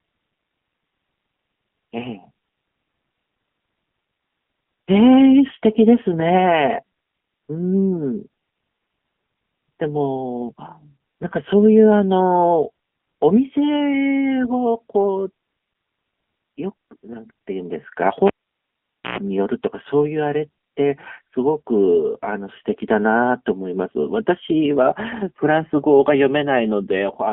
ええ、ええ、素敵ですね。うん。でも、なんかそういうあの、お店をこう、よく、なんて言うんですか、本によるとか、そういうあれって、すごく、あの、素敵だなと思います。私は、フランス語が読めないので、ほあ